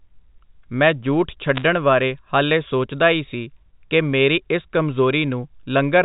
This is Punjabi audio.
ਮੈਂ ਜੂਠ ਛੱਡਣ ਵਾਰੇ ਹਾਲੇ ਸੋਚਦਾ ਈ ਸੀ, ਕਿ ਮੇਰੀ ਇੱਸ ਕਮਜ਼ੋਰੀ ਨੂੰ ਲੰਗਰ